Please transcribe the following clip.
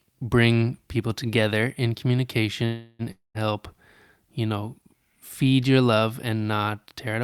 bring people together in communication help, you know, feed your love and not tear it